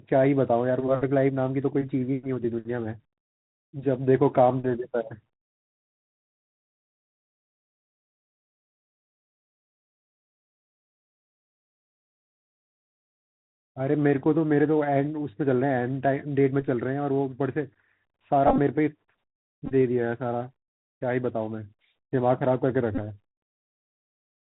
क्या ही बताऊँ यार वर्क लाइफ नाम की तो कोई चीज ही नहीं होती दुनिया में जब देखो काम दे देता है अरे मेरे को तो मेरे तो एंड उसमें चल रहे हैं एंड टाइम डेट में चल रहे हैं और वो ऊपर से सारा मेरे पे ही दे दिया है सारा क्या ही बताऊँ मैं दिमाग खराब करके रखा है